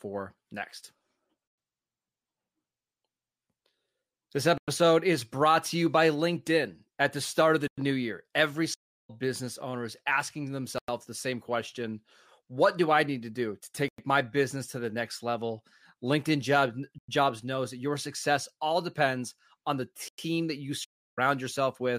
next. This episode is brought to you by LinkedIn. At the start of the new year, every business owner is asking themselves the same question What do I need to do to take my business to the next level? LinkedIn job, Jobs knows that your success all depends on the team that you surround yourself with.